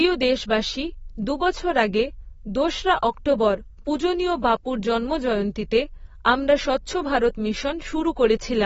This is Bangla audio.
প্রিয় দেশবাসী, দু বছর আগে, দোস'রা অক্টোবর পূজণীয় বাপুর জন্মজয়ন্তীতে আমরা স্বচ্ছভারত মিশন শুরু করেছিলাম।